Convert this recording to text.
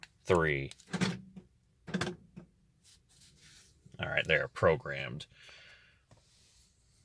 three. All right, they're programmed.